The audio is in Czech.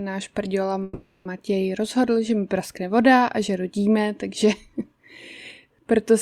náš prděla Matěj rozhodl, že mi praskne voda a že rodíme, takže proto